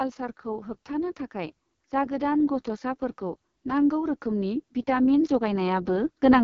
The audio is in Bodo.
आल्सारखौ होबथानो थाखाय जागोदान गथ'साफोरखौ नांगौ रोखोमनि भिटामिन जगायनायाबो